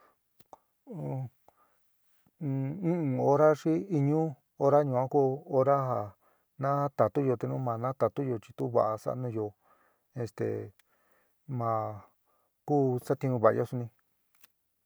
u'un hora xi iñu hora ñua ku hora ja natatuyo te nu ma natatuyo chi tuva'a sa'a núyo esté ma ku satiún va'ayo suni.